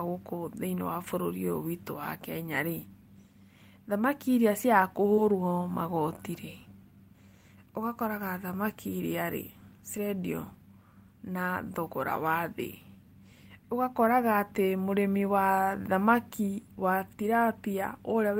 gũkũ thĩiniĩ wa bũrũri ũyũ witũ wa Kenya-rĩ, thamaki iria ciaga kũhũrwo magoti-rĩ, ũgakoraga thamaki iria-rĩ, cirendio na thogora wa thĩ. Ũgakoraga atĩ mũrĩmi wa thamaki wa Tilapia, ũrĩa